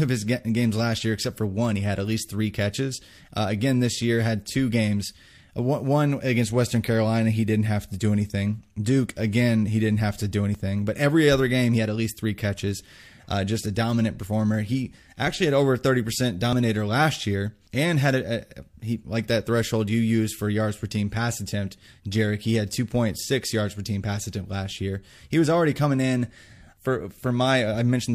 his games last year, except for one, he had at least three catches. Uh, again, this year, had two games. Uh, one against Western Carolina, he didn't have to do anything. Duke, again, he didn't have to do anything. But every other game, he had at least three catches uh, just a dominant performer. He actually had over 30% dominator last year and had a, a, he like that threshold you use for yards per team pass attempt. Jerrick, he had 2.6 yards per team pass attempt last year. He was already coming in for for my I mentioned